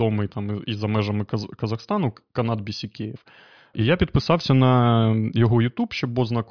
відомий там і за межами Казахстану, Канат Бісікеєв. І я підписався на його Ютуб, ще бозна